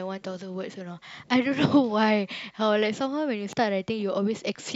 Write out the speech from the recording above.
one thousands words you know I don't know why how like somehow when you start writing you always exceed